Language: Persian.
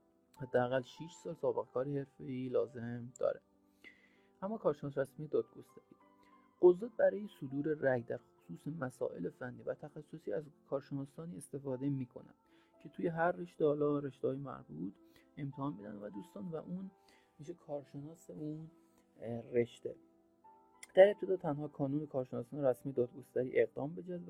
حداقل 6 سال سابقه کار حرفه‌ای لازم داره اما کارشناس رسمی دادگستری قضات برای صدور رأی در خصوص مسائل فنی و تخصصی از کارشناسانی استفاده میکنن که توی هر رشته حالا رشته های مربوط امتحان میدن و دوستان و اون میشه کارشناس اون رشته در ابتدا تنها کانون کارشناسان رسمی دادگستری اقدام به جذب